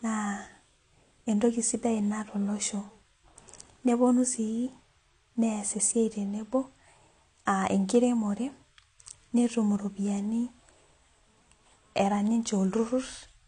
naa entoki sidai ina tolosho, neponu sii nees entoki sidai tenebo aa enkiremore netum ninche ropiyiani era olturur